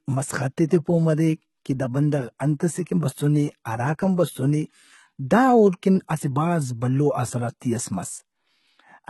مسخت ئے تہ پو مریک کہ دا بندغ انت ئسے کن بسنے، اراکان بسنے۔ دا اوڑکن اسہ بھاز بھلوآسراتی ئس مس۔